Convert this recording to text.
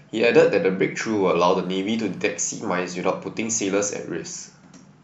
he added that the breakthrough will allow the navy to detect sea mines without putting sailors at risk